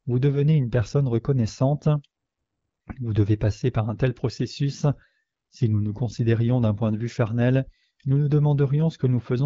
vous devenez une personne reconnaissante. Vous devez passer par un tel processus. Si nous nous considérions d'un point de vue charnel, nous nous demanderions ce que nous faisons